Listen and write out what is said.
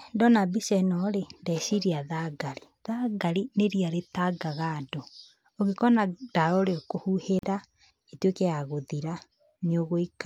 Ndona mbica ĩno rĩ, ndeciria thangari, thangari nĩ ria rĩtangaga andũ, ũngĩkona ndawa ĩrĩa ũkũhuhĩra ĩtuĩke ya gũthira, nĩ ũgũikara.